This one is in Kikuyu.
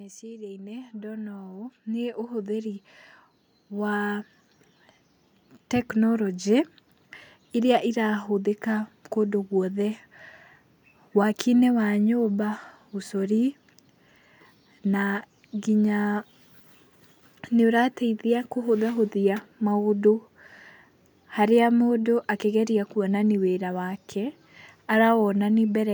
meciria-inĩ ndona ũũ, nĩũthĩri wa tekinorojĩ iria irahũthĩka kũndũ gwothe. Waki-inĩ wa nyũmba, ũcori na nginya nĩũrateithia kũhũthahũthia maũndũ harĩa mũndũ akĩgeria kwonania wĩra wake, arawonani mbere